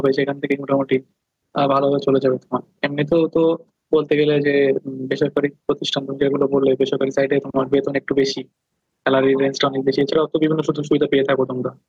হবে সেখান থেকে মোটামুটি আহ, ভালোভাবে চলে যাবে তোমার এমনি তো তো বলতে গেলে যে উম, বেসরকারি প্রতিষ্ঠান তুমি যেগুলো বললে বেসরকারি সাইডে তোমার বেতন একটু বেশি স্যালারি রেঞ্জটা অনেক বেশি এছাড়াও তো বিভিন্ন সুযোগ সুবিধা পেয়ে থাকো তোমরা